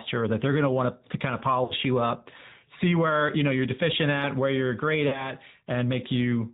roster that they're going to want to kind of polish you up, see where, you know, you're deficient at, where you're great and make you,